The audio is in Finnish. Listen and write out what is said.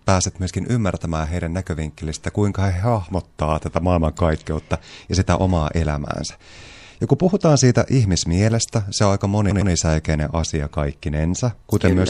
pääset myöskin ymmärtämään heidän näkövinkkelistä, kuinka he hahmottaa tätä maailmankaikkeutta ja sitä omaa elämäänsä. Ja kun puhutaan siitä ihmismielestä, se on aika monisäikeinen asia kaikkinensa, kuten Kyllä.